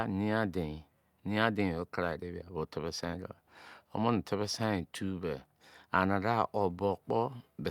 nein a dein. Nein a dein karai de bia, tibi sin do. Womini tibi sin yi tu be. Anidia ọ bọ kpọ